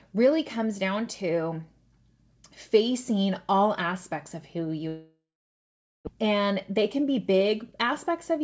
really comes down to facing all aspects of who you And they can be big aspects of